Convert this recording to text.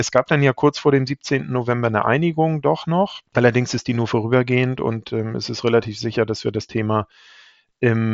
es gab dann ja kurz vor dem 17. November eine Einigung doch noch. Allerdings ist die nur vorübergehend und ähm, es ist relativ sicher, dass wir das Thema im